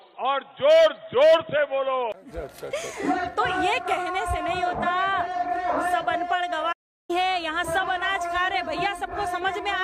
और जोर जोर से बोलो तो ये कहने से नहीं होता सब अनपढ़ गवार है यहाँ सब अनाज खा रहे भैया सबको समझ में आ